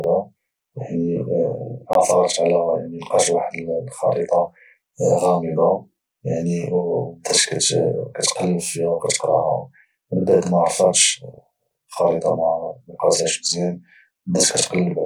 اميرة عثرت على يعني لقات واحد الخريطة غامضة يعني او بدات كتقلب فيها وكتقراها من بعد معرفاتش الخريطة مقراتهاش مزيان او بدات كتقلب على